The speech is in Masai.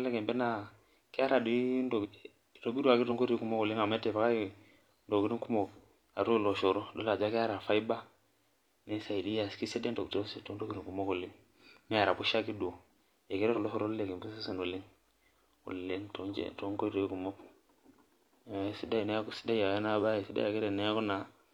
loloikempe naa itobiruaki toonkoitoi kumok amu etipikaki ntokiting kumok atua ele oshoro. idol ajo keeta firbe keisaidia toontokiting kumok oleng meeraposhoto ake duo ,nkeret oloshor loloikempe osesen oleng toonkoitoi kumok, neeku eisidai ake ena bae teneeku naa